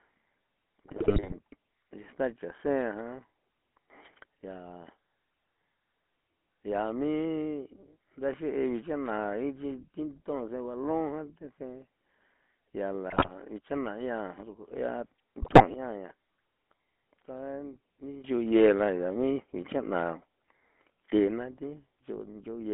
esta chasen jan ya ya mi ndaxi bixana inchin thinton se balun jan te sen ya la icha na 'ian ru 'ian tun 'ian 'ian tsa ni ncho ye la yaa ni nicha'na the na thi ncho ncho